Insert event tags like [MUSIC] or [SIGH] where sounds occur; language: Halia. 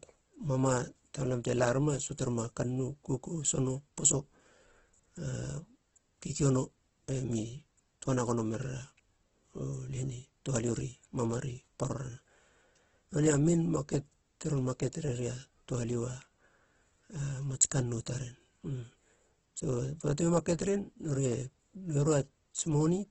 mama taralam te la ruma, söateruma kannou kokou sono poso a kikiono, emi töana gono merena u leni touhalio ri, mama ri paroran, nonei a mein maket te ron maket reria touhalio a mats [HESITATION] kannou taren. So poata temi maket rien, nori e luerio ats moni,